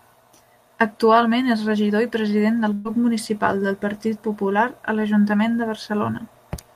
Actualment és regidor i president del grup municipal del Partit Popular a l'Ajuntament de Barcelona.